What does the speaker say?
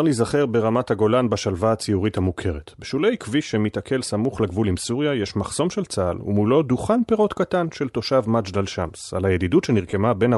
להיזכר ברמת הגולן בשלווה הציורית המוכרת. בשולי כביש שמתעכל סמוך לגבול עם סוריה יש מחסום של צה"ל ומולו דוכן פירות קטן של תושב מג'דל שמס על הידידות שנרקמה בין